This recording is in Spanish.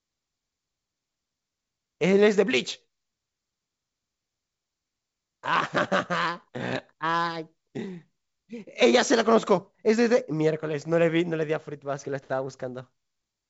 Él es de Bleach. Ay. Ella se la conozco. Es desde miércoles. No le vi, no le di a Fruitbasket que la estaba buscando.